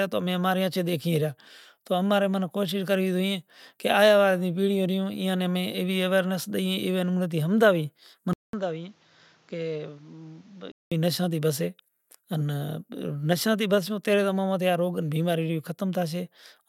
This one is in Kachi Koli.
کو ایوو سلجھیل مانڑاں ملے زے تیں اماری قوم ناں آگر لے زایا ہاروں کری وڈی جاکھوڑ وڈی جتن کرنڑو پڑے زم تو نرسینگ نا پتا ہتا ای بھی رازا ہتا ای رازا ہتا تو پوہتے چار